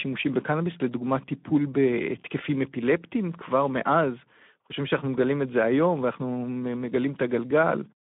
שימושים בקנאביס, לדוגמה טיפול בהתקפים אפילפטיים, כבר מאז, חושבים שאנחנו מגלים את זה היום ואנחנו מגלים את הגלגל.